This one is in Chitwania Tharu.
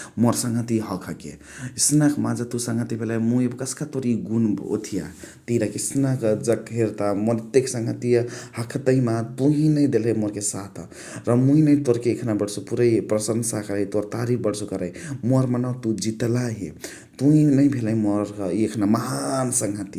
मोर सङ्हतिया हखके । एनक माजा तुइ सङ्हतिया भेलही मुइ यब कस्का तोर इ गुन ओथिया तिरके । एस्नक हेर्ता मोर एतेक सङ्हतिया हखतही मा तुहिनइ देलही मोर के साथ र मुइ नइ बणसु तोर के यखाने पुरइ प्रसम्सा करइ, तोर तारिफ करइ । मोर मनवा तुइ जितलही । तुही नै भेलही मोर इ यखना महान सङ्हतिया